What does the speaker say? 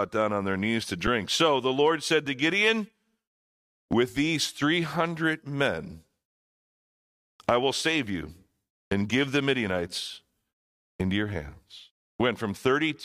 got down on their knees to drink. So the Lord said to Gideon, with these 300 men, I will save you and give the Midianites into your hands. Went from